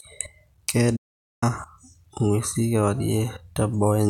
Keyengiyenga inguesin kewarie te boo